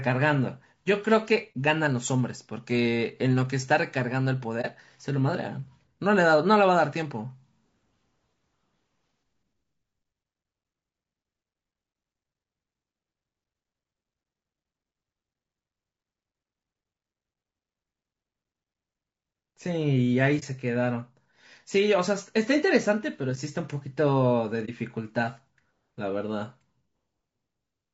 recargando. Yo creo que ganan los hombres, porque en lo que está recargando el poder, se lo madrean. No le da, no le va a dar tiempo. Sí, y ahí se quedaron. Sí, o sea, está interesante, pero existe un poquito de dificultad, la verdad.